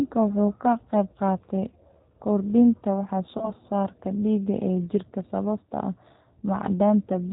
waxa uu ka qaybqaataa kordhinta wax soo saarka dhiigga ee jidhka sababtoo ah macdanta